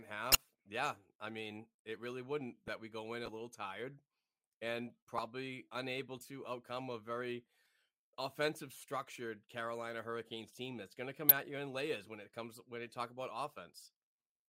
half, yeah, I mean, it really wouldn't that we go in a little tired and probably unable to outcome a very offensive structured Carolina Hurricanes team that's going to come at you in layers when it comes when they talk about offense.